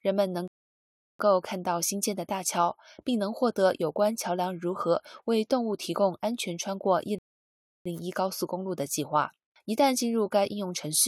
人们能够看到新建的大桥，并能获得有关桥梁如何为动物提供安全穿过101高速公路的计划。一旦进入该应用程序，